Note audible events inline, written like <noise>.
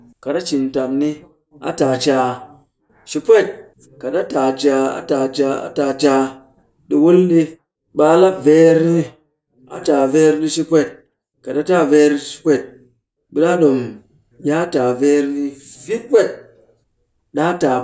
Kat a cin tam ni, a taa caa <noise> shi pwet. Kat a taa caa, a taa caa, a taa caa, ɗi wul ɗi, ɓe a lap veer ni. A taa veer ɗi shi pwet. Kat a taa veer ɗi shi pwet, ɓe ɗaa ɗom yi a taa veer ni vit pwet. Ɗaa taa